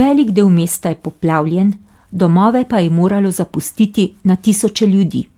Velik del mesta je poplavljen, domove pa je moralo zapustiti na tisoče ljudi.